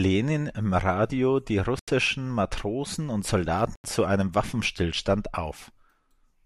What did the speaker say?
Lenin im Radio die russischen Matrosen und Soldaten zu einem Waffenstillstand auf.